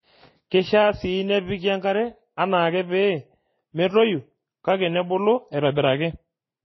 Keishaa sii nepiki enkare anaake pee metoyu kake nebulu aaitobiraki.